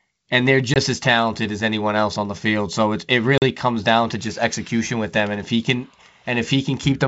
and they're just as talented as anyone else on the field. So it it really comes down to just execution with them and if he can and if he can keep them